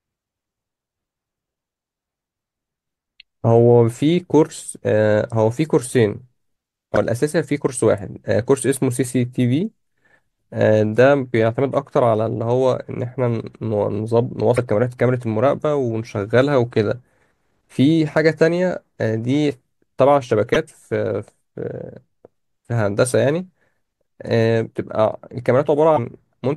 هو في كورس آه هو في كورسين هو الاساسي في كورس واحد آه كورس اسمه سي سي تي في آه ده بيعتمد اكتر على اللي هو ان احنا ن- نظب... نوصل كاميرات كاميرا المراقبه ونشغلها وكده في حاجه تانية آه دي طبعا الشبكات في في في هندسه يعني آه بتبقى الكاميرات عباره عن